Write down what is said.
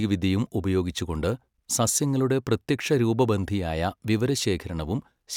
സാങ്കേതികവിദ്യയും ഉപയോഗിച്ചുകൊണ്ട് സസ്യങ്ങളുടെ പ്രത്യക്ഷരൂപബന്ധിയായ വിവരശേഖരണവും